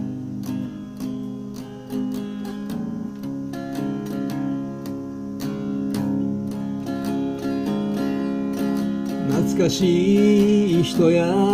懐かしい人や